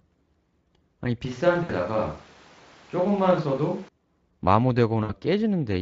아니 비싼데다가 조금만 써도 마모되거나 깨지는데